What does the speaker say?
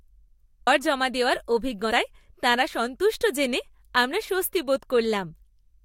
কর জমা দেওয়ার অভিজ্ঞতায় তাঁরা সন্তুষ্ট জেনে আমরা স্বস্তি বোধ করলাম।